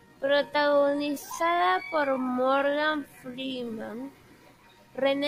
Protagonizada por Morgan Freeman, Renee